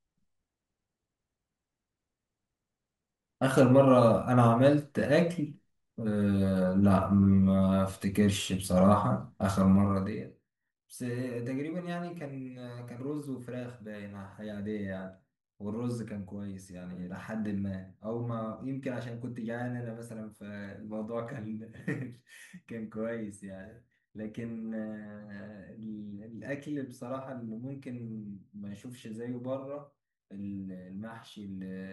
آخر مرة أنا عملت أكل أه لا ما أفتكرش بصراحة آخر مرة ديت بس تقريبا يعني كان كان رز وفراخ باينة حاجة عادية يعني والرز كان كويس يعني إلى حد ما أو ما يمكن عشان كنت جعان أنا مثلا فالموضوع كان كان كويس يعني لكن آه، ال- الأكل بصراحة اللي ممكن ما أشوفش زيه بره ال- المحشي اللي